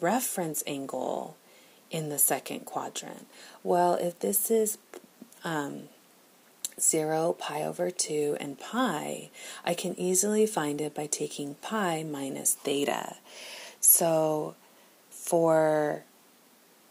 reference angle in the second quadrant. Well, if this is um, 0, pi over 2, and pi, I can easily find it by taking pi minus theta. So for